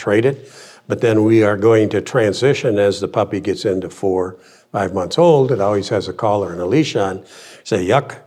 trade it, but then we are going to transition as the puppy gets into four, five months old. It always has a collar and a leash on. Say yuck,